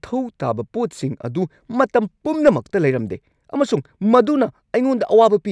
ꯃꯊꯧ ꯇꯥꯕ ꯄꯣꯠꯁꯤꯡ ꯑꯗꯨ ꯃꯇꯝ ꯄꯨꯝꯅꯃꯛꯇ ꯂꯩꯔꯝꯗꯦ ꯑꯃꯁꯨꯡ ꯃꯗꯨꯅ ꯑꯩꯉꯣꯟꯗ ꯑꯋꯥꯕ ꯄꯤ꯫